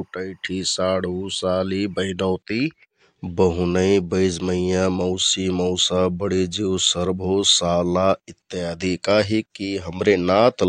टैठि, साढु सालि, बैदौति, बहुनै, बैझमैयाँ, मौसि, मौसा, बडिजिउ, सरभो, साल इत्यादि । काहिककि हमरे नाँत